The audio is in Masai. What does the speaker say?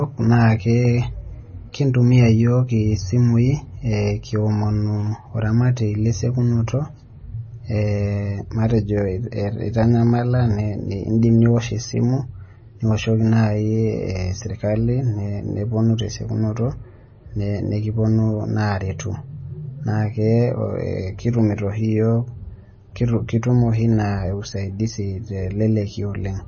naakee kintumia yiook isimui eeh kiomonuu oramatie lesiekunoto eeh matejo itanyamala nindim niwosh esimu , niwoshoki nai eh sirkali nepuonu tesiokunoto nekipuonu naa aretu. Naakee kitumito oshi yiook , kitum oshi ina usaidisi teleleki oleng'.